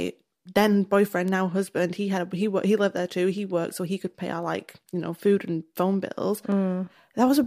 then boyfriend, now husband, he had he he lived there too. He worked so he could pay our like you know food and phone bills. Mm. That was a